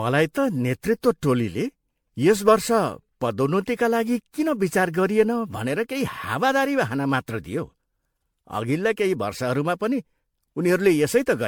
मलाई त नेतृत्व टोलीले यस वर्ष पदोन्नतिका लागि किन विचार गरिएन भनेर केही हावादारी बहाना मात्र दियो। अघिल्ला केही वर्षहरूमा पनि उनीहरूले यसै त